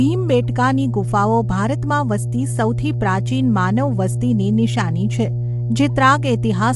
ભીમબેટકાની ગુફાઓ ભારતમાં વસતી સૌથી પ્રાચીન માનવવસ્તીની નિશાની છે જે ત્રાગઐતિહાસિક